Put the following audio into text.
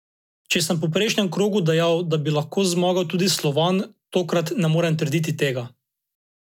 Če sem po prejšnjem krogu dejal, da bi lahko zmagal tudi Slovan, tokrat ne morem trditi tega.